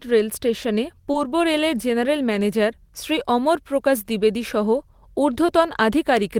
রেলস্টেশনে পূর্ব রেলের general manager Shri অমর প্রকাশ দ্বিবেদী সহ ঊর্ধ্বতন আধিকারিকরা